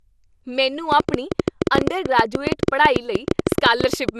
ਮੈਨੂੰ ਆਪਣੀ ਅੰਡਰਗ੍ਰੈਜੁਏਟ ਪੜ੍ਹਾਈ ਲਈ ਸਕਾਲਰਸ਼ਿਪ